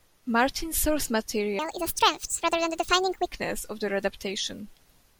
Martin's source material is a strength rather than the defining weakness of their adaptation.